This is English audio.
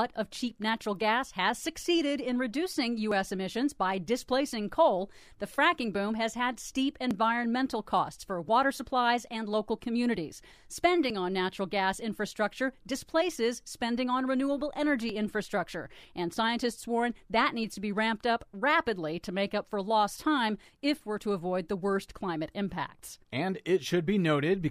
of cheap natural gas has succeeded in reducing U.S. emissions by displacing coal, the fracking boom has had steep environmental costs for water supplies and local communities. Spending on natural gas infrastructure displaces spending on renewable energy infrastructure, and scientists warn that needs to be ramped up rapidly to make up for lost time if we're to avoid the worst climate impacts. And it should be noted,